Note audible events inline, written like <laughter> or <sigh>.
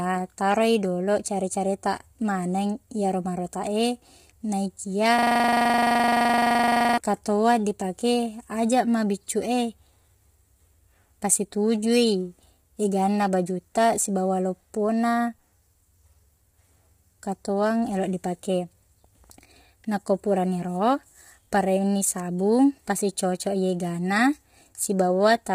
taro i doloq care-caretaq maneng iyaro marotaq e naikia katoang dipake ajaq mabiccu e. Pasituju i eganna bajutta sibawa loppona <hesitation> kotoang eloq dipake. Nako puraniro, parengni sabung, pasicocoq i egana, sibawa